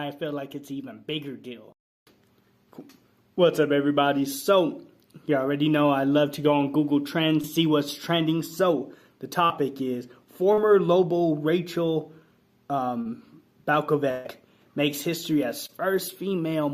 I feel like it's even bigger deal. What's up, everybody? So, you already know I love to go on Google Trends, see what's trending. So, the topic is Former Lobo Rachel um, Balkovec makes history as first female